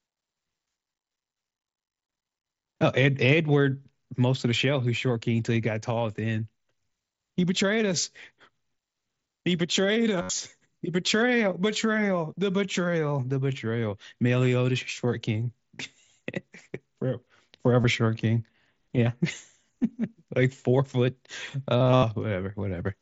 oh, Ed, Edward, most of the show, who's short king until he got tall at the end. He betrayed us. He betrayed us. The betrayal, betrayal, the betrayal, the betrayal. Meliodas, short king, forever, forever short king. Yeah, like four foot. Oh, whatever, whatever.